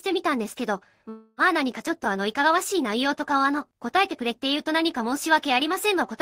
てみたんですけど、まあ何かちょっとあのいかがわしい内容とかをあの、答えてくれって言うと何か申し訳ありませんが答